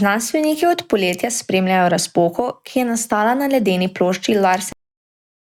Znanstveniki od poletja spremljajo razpoko, ki je nastala na ledeni plošči Larsen